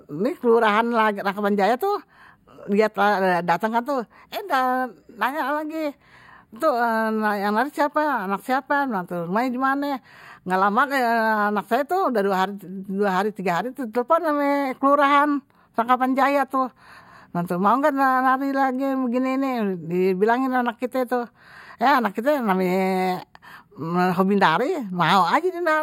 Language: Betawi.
keluarahan rngkapan jaya tuh lilhat dateng kan tuh eh nanya lagi tuh anak siape rumahnye dimana, ga lama anak saya tuh ditelpon lagi dua hari tiga hari tuh di telepon ama kelurahan rangkapan jaya tuh bilang gitu mau nggak nari lagi begini nih dibilangin anak kita itu eh anak kita namanye hobinye nari mau aje die